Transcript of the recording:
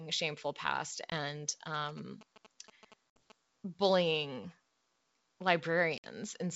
shameful past and um, bullying librarians in